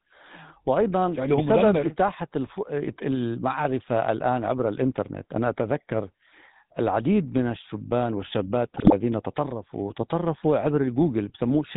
وايضا فعله بسبب مدمر. اتاحه الف... المعرفه الان عبر الانترنت انا اتذكر العديد من الشبان والشابات الذين تطرفوا تطرفوا عبر الجوجل بسموه